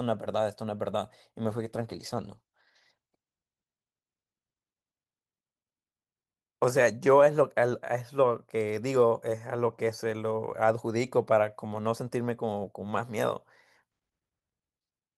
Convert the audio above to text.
no es verdad, esto no es verdad y me fui tranquilizando. O sea, yo es lo, al- es lo que digo, es a lo que se lo adjudico para como no sentirme como con más miedo.